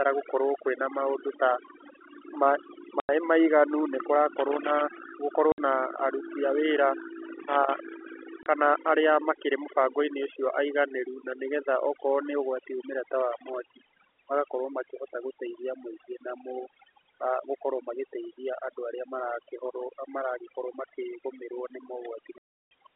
gũkorũo kwĩna maũndũ ta maĩ maiganu, nĩ kũrakorũo na gũkorũo na aruti a wĩra kana arĩa makĩrĩ mũbango-inĩ ũcio aiganĩru na nĩgetha okorũo nĩ ũgwati woimĩra ta wa mwaki, magakorũo makĩhota gũteithia mũingĩ namũ gũkorũo magĩteithia andũ arĩa maragĩkorũo makĩgũmĩrwo nĩ mogwati macio.